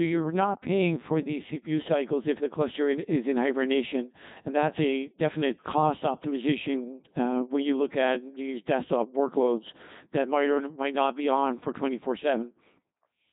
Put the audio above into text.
you're not paying for the CPU cycles if the cluster in, is in hibernation. And that's a definite cost optimization uh, when you look at these desktop workloads that might or might not be on for 24 7.